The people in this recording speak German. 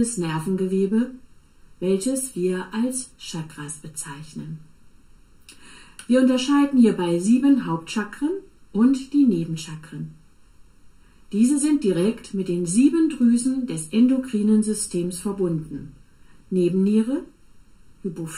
Nervengewebe, welches wir als Chakras bezeichnen. Wir unterscheiden hierbei sieben Hauptchakren und die Nebenchakren. Diese sind direkt mit den sieben Drüsen des endokrinen Systems verbunden. Nebenniere,